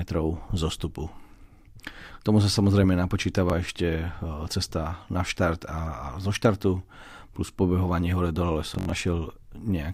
metrov zostupu. K tomu sa samozrejme napočítava ešte eh, cesta na štart a zo štartu, plus pobehovanie hore dole som našiel nejaké